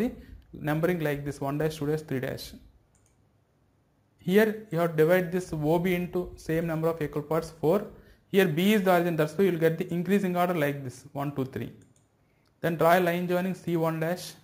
the numbering like this 1 dash 2 dash 3 dash. Here you have divide this OB into same number of equal parts 4. Here B is the origin that's why you will get the increasing order like this 1 2 3. Then draw a line joining C1 dash